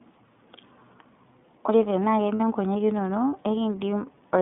Ore tenaa keme nkonyek inono, enkidim